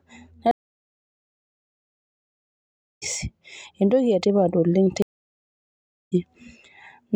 alamisi, etoki etipat oleng wejii,